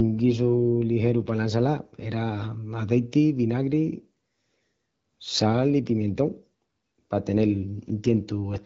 Un guisu ligeru pala ensalá era azeiti, vinagri, sal i pimientón, pa tenel un tientu